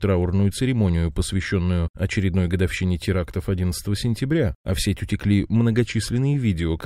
траурную церемонию, посвященную очередной годовщине терактов 11 сентября, а в сеть утекли многочисленные видео,